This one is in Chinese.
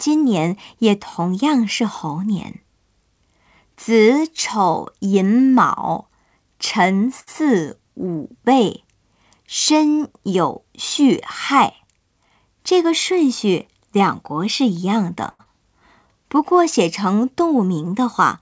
今年也同样是猴年。子丑寅卯，辰巳午未，申酉戌亥，这个顺序两国是一样的。不过写成动物名的话。